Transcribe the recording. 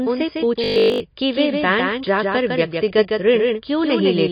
उनसे पूछिए कि वे बैंक जाकर व्यक्तिगत ऋण क्यों नहीं